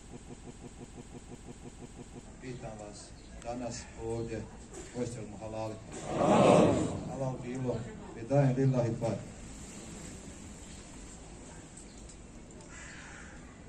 Pitam vas danas ovdje, koji ste mu halali? Halal bilo, i dajem lillah i tvar.